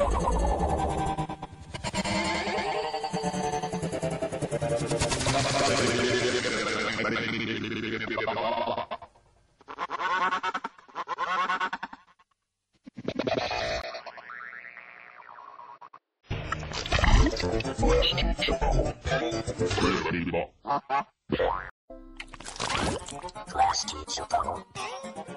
Frosty Chocolate.